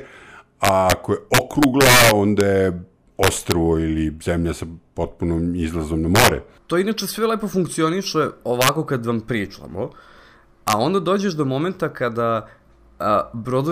a ako je okrugla, onda je ostrvo ili zemlja sa potpunom izlazom na more. To inače sve lepo funkcioniše ovako kad vam pričamo, a onda dođeš do momenta kada a, brodovi